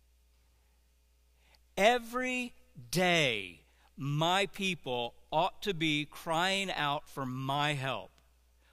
Every day, my people ought to be crying out for my help,